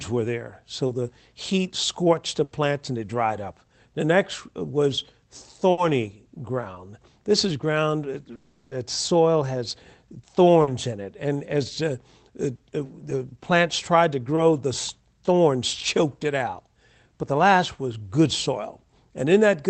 were there. So the heat scorched the plants and they dried up. The next uh, was thorny ground. This is ground that soil has thorns in it, and as the, the plants tried to grow, the thorns choked it out. But the last was good soil and in that